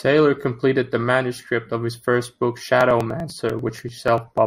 Taylor completed the manuscript of his first book, "Shadowmancer", which he self-published.